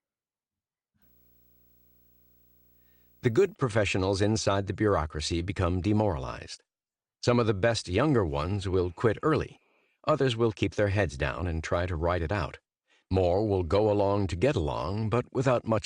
The good professionals inside the bureaucracy become demoralized. Some of the best younger ones will quit early. Others will keep their heads down and try to ride it out. More will go along to get along, but without much